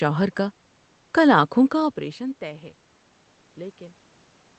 شوہر کا کل آنکھوں کا آپریشن طے ہے لیکن